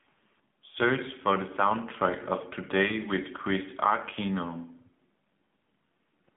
Search for the soundtrack of Today with Kris Aquino